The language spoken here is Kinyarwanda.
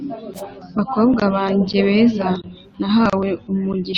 bakobwa banje beza, nahawe umugisha